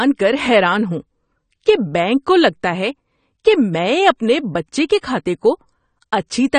کر حیران ہوں کہ بینک کو لگتا کہ میں اپنے بچے کے کھاتے کو اچھی